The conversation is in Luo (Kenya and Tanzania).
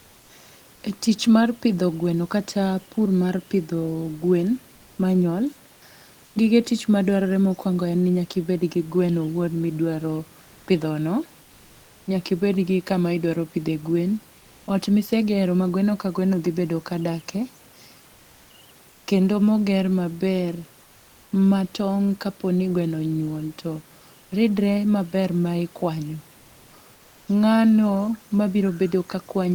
E tich mar pidho gweno, kata pur mar pidho gwen manyuol, gige tich madwarore mokwongo nyaka ibed gi gweno owuon midwaro pidho no. Nyaka ibed gi kama idwaro pidhe gwen. Ot mise gero ma gweno ka gweno dhi bedo ka dake, kendo moger maber ma tong' ka po ni gweno onyuol to ridre maber ma ikwanyo. Ngáno ma biro bedo ka kwanyo